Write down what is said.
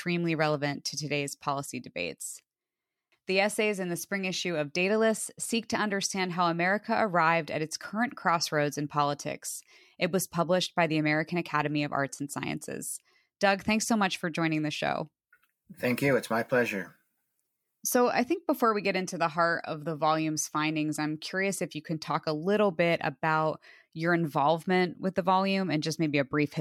extremely relevant to today's policy debates. The essays in the spring issue of Daedalus seek to understand how America arrived at its current crossroads in politics. It was published by the American Academy of Arts and Sciences. Doug, thanks so much for joining the show. Thank you. It's my pleasure. So, I think before we get into the heart of the volume's findings, I'm curious if you can talk a little bit about your involvement with the volume and just maybe a brief